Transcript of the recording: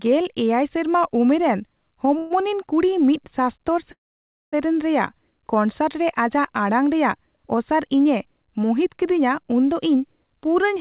᱑᱗ ᱥᱮᱨᱢᱟ ᱩᱢᱮᱨᱟᱱ ᱦᱚᱢᱚᱱᱤᱧ ᱠᱩᱲᱤ ᱢᱤᱫ ᱥᱟᱥᱛᱚᱨ ᱥᱮᱨᱮᱧ ᱨᱮᱭᱟᱜ ᱠᱚᱱᱥᱟᱨᱴ ᱨᱮ ᱟᱡᱟᱜ ᱟᱲᱟᱝ ᱨᱮᱭᱟᱜ ᱚᱥᱟᱨ ᱤᱧᱮ ᱢᱚᱦᱤᱛ ᱠᱤᱫᱤᱧᱟ ᱩᱱᱫᱚ ᱤᱧ ᱯᱩᱨᱟᱹᱧ